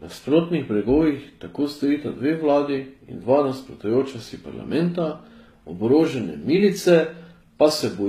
Na nasprotnih bregovih tako stojita dve vladi in dva nasprotujoča si parlamenta, oborožene milice pa se